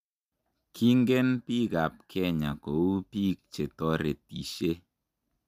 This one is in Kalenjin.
Kingen biik ab kenya kou biik che toretishe.